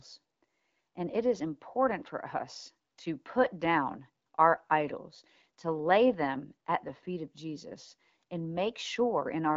And it is important for us to put down our idols, to lay them at the feet of Jesus, and make sure in our